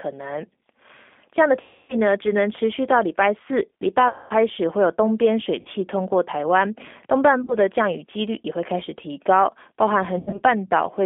能。这样的天呢，只能持续到礼拜四、礼拜开始，会有东边水汽通过台湾东半的降雨几率也会开始提高，包含恒春半岛会